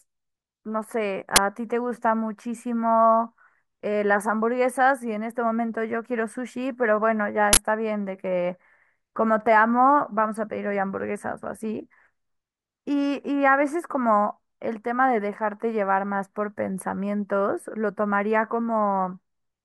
no sé, a ti te gusta muchísimo eh, las hamburguesas y en este momento yo quiero sushi, pero bueno, ya está bien de que como te amo, vamos a pedir hoy hamburguesas o así. Y, y a veces como el tema de dejarte llevar más por pensamientos, lo tomaría como,